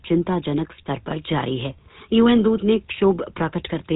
चिंताजनक स्तर पर जारी है यूएन दूत ने क्षोभ प्रकट करते